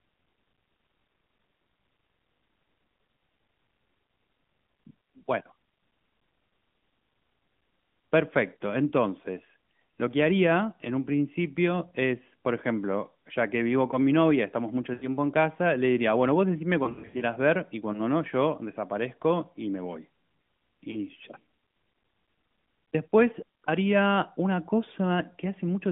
Bueno, perfecto. Entonces, lo que haría en un principio es, por ejemplo, ya que vivo con mi novia, estamos mucho tiempo en casa, le diría, bueno, vos decime cuando me quieras ver y cuando no, yo desaparezco y me voy. Y ya. Después haría una cosa que hace mucho